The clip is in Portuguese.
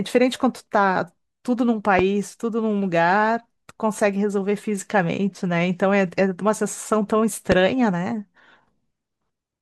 diferente quando tu tá tudo num país, tudo num lugar, tu consegue resolver fisicamente, né? Então é, é uma sensação tão estranha, né?